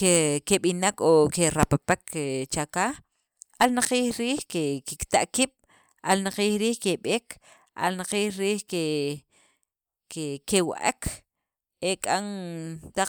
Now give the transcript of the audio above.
keb'inek o keraapap cha kaaj alnaqiil riij kikta' kiib', alnaqiil riij ke wa'ek e k'an taq